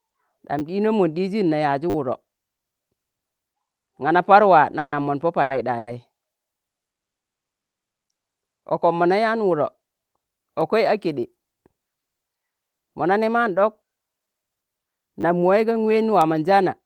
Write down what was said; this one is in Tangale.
ɗiinom mọn ɗizin, na yaazi wụdọ, ṇana par waa nam mọn pọ Paiɗai, ọkọm mọ na yaan wụdọ ọkei a kede. mọ na nẹ maṇ ɗọk, nam mụwaị gan ween waa mọ njaana,